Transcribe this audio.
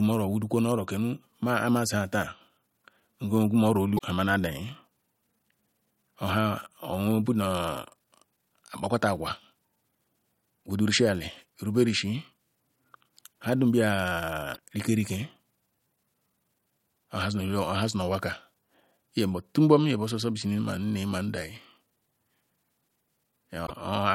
oro wudoko kem ah mazi nha tah nwegum no-elu-ohah nu nkpaka ta agwa gwedu lihi-ali rube rishi nhadum bia rike-rike ohakh zi nu nwah kah iye mbum tu mbum inebusini mah nnehi na ndahi nye